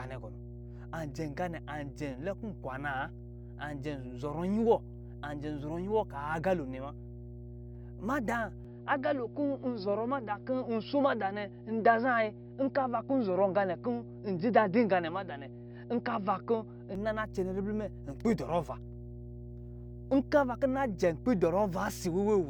nɛ gɔn? Njɛn lɛ kɔ nkwanca wa anjɛ zɔrɔ nyiwɔ kaa agalo nɛ mada aqa lo kɔ nzɔrɔ kɔ nso mada nɛ ndrɔ zaa nkɔ ava kɔ nzɔrɔ na nɛ kɔ njidadi nga nɛ mada nɛ ava ɔ ncɛnɛ ribli mɛ nkpi idɔrɔ ava cɛn nkpi dɔrɔ ava si wewe we.